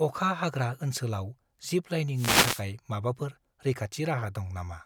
अखा हाग्रा ओनसोलाव जिप-लाइनिंनि थाखाय माबाफोर रैखाथि राहा दं नामा?